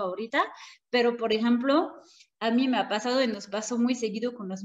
ahorita, pero por ejemplo, a mí me ha pasado y nos pasó muy seguido con los